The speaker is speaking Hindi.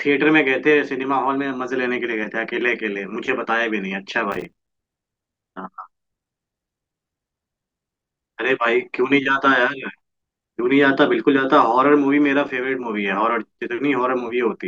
थिएटर में गए थे सिनेमा हॉल में मजे लेने के लिए गए थे अकेले अकेले मुझे बताया भी नहीं अच्छा भाई हाँ। अरे भाई क्यों नहीं जाता यार क्यों नहीं जाता बिल्कुल जाता हॉरर मूवी मेरा फेवरेट मूवी है हॉरर जितनी हॉरर मूवी होती